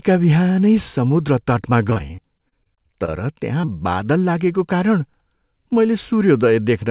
एकाबिहानै समुद्र तटमा गएँ, तर त्यहाँ बादल लागेको कारण मैले सूर्योदय देख्न